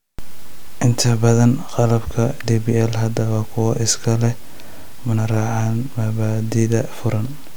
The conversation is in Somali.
Inta badan qalabka DPL hadda waa kuwo iska leh mana raacaan mabaadi'da furan.